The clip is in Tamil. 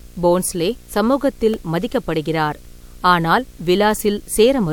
போன்ஸ்லே சமூகத்தில் மதிக்கப்படுகிறார், ஆனால் விலாஸில் சேர